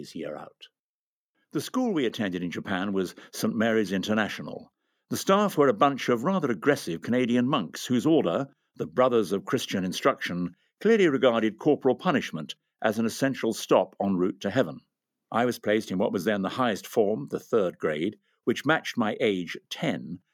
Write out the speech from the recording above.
year out. The school we attended in Japan was St. Mary's International. The staff were a bunch of rather aggressive Canadian monks whose order, the Brothers of Christian Instruction, clearly regarded corporal punishment as an essential stop en route to heaven. I was placed in what was then the highest form, the third grade, which matched my age 10,